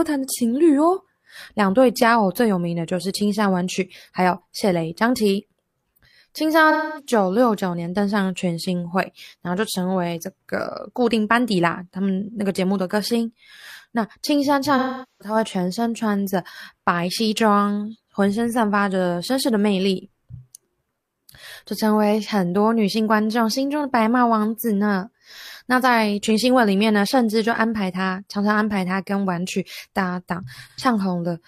坛的情侣哦。两对佳偶最有名的就是青山玩曲，还有谢雷张琪。青山九六九年登上全星会，然后就成为这个固定班底啦。他们那个节目的歌星，那青山唱会全身穿着白西装，浑身散发着绅士的魅力，就成为很多女性观众心中的白马王子呢。那在群星会里面呢，甚至就安排他，常常安排他跟玩曲搭档，唱红了《